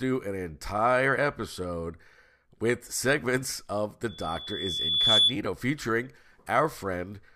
do an entire episode with segments of The Doctor is Incognito featuring our friend